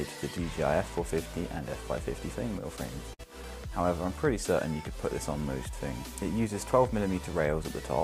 for the DJI F450 and F550 Flame Wheel frames. However, I'm pretty certain you could put this on most things. It uses 12mm rails at the top,